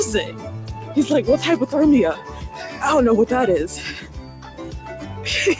it. He's like, what's hypothermia? I don't know what that is.